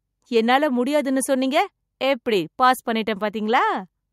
என்னால முடியாதுன்னு சொன்னீங்க. எப்படி பாஸ் பண்ணிட்டேன் பாத்தீங்களா!